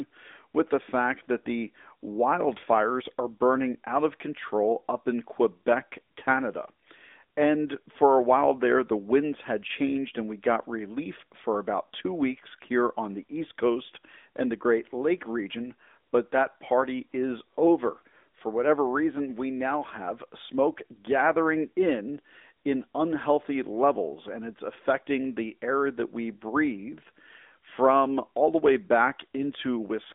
with the fact that the wildfires are burning out of control up in Quebec, Canada. And for a while there, the winds had changed, and we got relief for about two weeks here on the East Coast and the Great Lake region. But that party is over. For whatever reason, we now have smoke gathering in in unhealthy levels, and it's affecting the air that we breathe from all the way back into